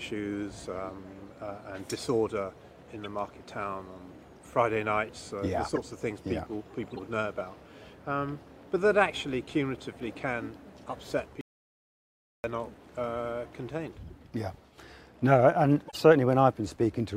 issues um, and disorder in the market town on Friday nights, yeah. the sorts of things people, yeah. people would know about um, but that actually cumulatively can upset they're not uh, contained. Yeah. No, and certainly when I've been speaking to